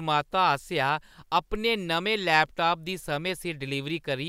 निर्माता आसेआ अपने नमें लैपटाप दी समें सिर डलीवरी करी